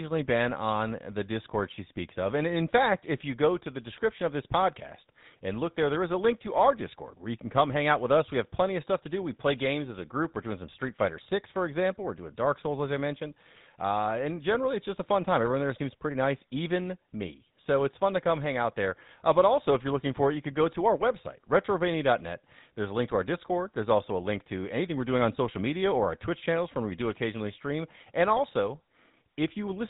been on the Discord she speaks of. And in fact, if you go to the description of this podcast and look there, there is a link to our Discord where you can come hang out with us. We have plenty of stuff to do. We play games as a group. We're doing some Street Fighter 6, for example. We're doing Dark Souls, as I mentioned. Uh, and generally, it's just a fun time. Everyone there seems pretty nice, even me. So it's fun to come hang out there. Uh, but also, if you're looking for it, you could go to our website, retrovania.net. There's a link to our Discord. There's also a link to anything we're doing on social media or our Twitch channels when we do occasionally stream. And also, if you listen